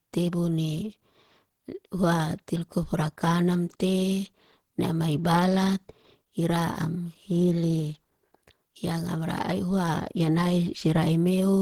tebune. Hwa telkufrak kanamte namai balat iraam hili. Yaag amra ai huwu, ya nae sirai mehu,